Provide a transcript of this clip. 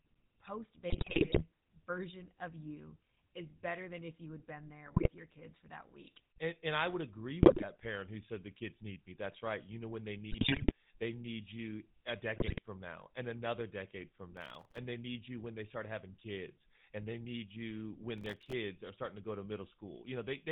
post vacated version of you is better than if you had been there with your kids for that week. And, and I would agree with that parent who said the kids need me. That's right. You know, when they need you, they need you a decade from now and another decade from now. And they need you when they start having kids and they need you when their kids are starting to go to middle school. You know, they, they